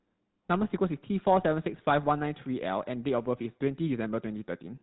number sequence is T four seven six five one nine three L and date of birth is twenty December twenty thirteen